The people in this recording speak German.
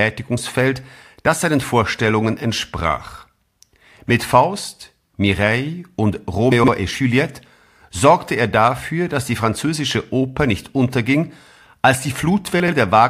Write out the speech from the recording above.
Betätigungsfeld, das seinen Vorstellungen entsprach. Mit Faust, Mireille und Romeo et Juliette sorgte er dafür, dass die französische Oper nicht unterging, als die Flutwelle der